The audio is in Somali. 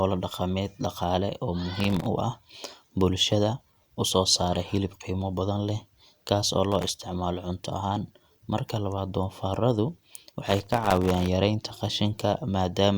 xoolo dhaqameed dhaqaale oo muhiim u ah bulshada u soo saara hilib qiimo badan leh, kaas oo loo isticmaalo cunto ahaan. Marka labaad, doofaarradu waxay ka caawiyaan yareynta qashinka, maadaama